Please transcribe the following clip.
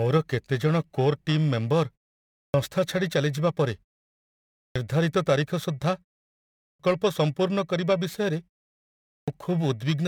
ମୋର କେତେ ଜଣ କୋର୍ ଟିମ୍ ମେମ୍ବର ସଂସ୍ଥା ଛାଡ଼ି ଚାଲିଯିବା ପରେ, ନିର୍ଦ୍ଧାରିତ ତାରିଖ ସୁଦ୍ଧା ପ୍ରକଳ୍ପ ସମ୍ପୂର୍ଣ୍ଣ କରିବା ବିଷୟରେ ମୁଁ ଖୁବ୍ ଉଦ୍‌ବିଗ୍ନ